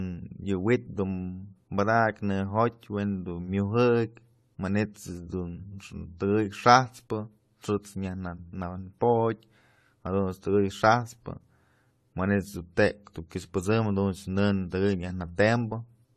wi'it dun padakyë nëjotyë we'en dun myujëk manyt's dun tëkeÿ xat'spë xët's nyaj nëpotyë jadunt's tëkëy xat'spë manyt's dun tek dun kyëx pësëmnë jadunch në tëkënyë yaj natëmbë